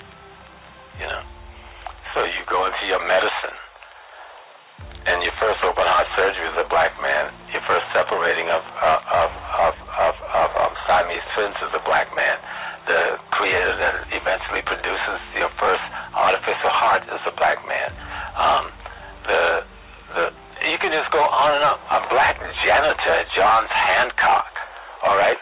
You know? So you go into your medicine and your first open heart surgery as a black man, your first separating of, of, of, of, of, of Siamese twins as a black man, the creator that eventually produces your first artificial heart as a black man. Um, just go on and on. A black janitor Johns Hopkins, all right,